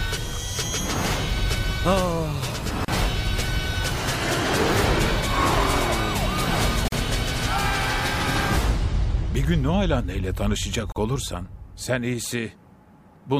Ah. Bir gün Noel anneyle tanışacak olursan sen iyisi